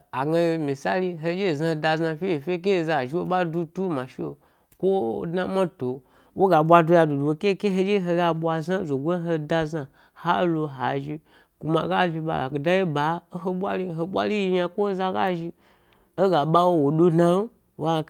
agna ɗye misali he ɗye he zna he da zna fye fyo, ke eza zhi wo ɓa du ta mashi’o ko dna a moto woga ɓwa diya dudu wo keke hedye, loga ɓwa zna ezogo hna he da zna halo ha zhi kuna aga zhi bala eye ɓa e he ɓwari’o ɓwari yi yna ko eza ga zhi a ɓawo wo do ɗnan agna